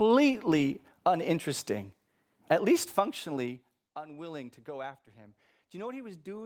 completely uninteresting, at least functionally unwilling to go after him. Do you know what he was